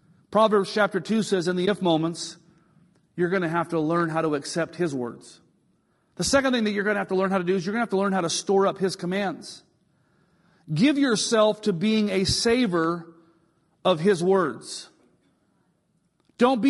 Proverbs chapter 2 says, in the if moments, you're going to have to learn how to accept his words. The second thing that you're going to have to learn how to do is you're going to have to learn how to store up his commands. Give yourself to being a saver of his words. Don't be